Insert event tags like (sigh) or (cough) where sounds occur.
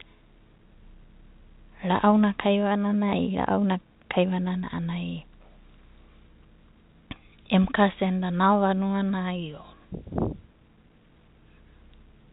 Ra'auna kaivananai (unintelligible) a'anai em kasen da nao vanuanai o